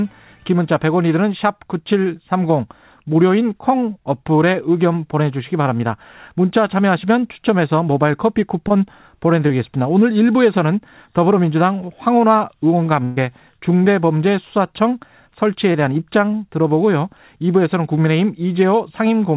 긴 문자 100원이 드는 샵 9730 무료인 콩 어플에 의견 보내 주시기 바랍니다. 문자 참여하시면 추첨해서 모바일 커피 쿠폰 보내 드리겠습니다. 오늘 1부에서는 더불어민주당 황운하 의원과 함께 중대범죄수사청 설치에 대한 입장 들어보고요. 2부에서는 국민의힘 이재호 상임고문의